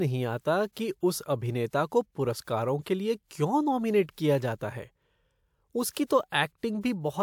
नहीं आता कि उस अभिनेता को पुरस्कारों के लिए क्यों नॉमिनेट किया जाता है। उसकी तो ऐक्टिंग भी बहुत